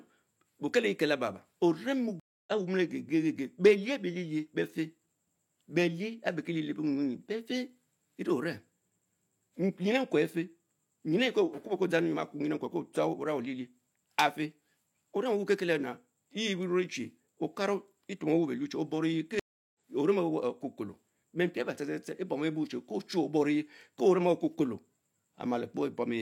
Okeleye kel orem over onsch geli gen ges beich abre thie lilich befen, berich abe kie lilie lewunyu befteen ame orem, njimekwe efch, okubo oko dgang oma kurr rigimekuwe epsen, ko deana, warang Onlich afen; oven weleh kekete nah yie nie ein Olawa yue tuom ewinn belun cerme oboreye kie evem Owa okukulo amalokpo enh pomee